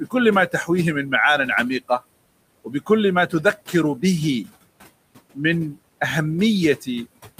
بكل ما تحويه من معان عميقه وبكل ما تذكر به من اهميه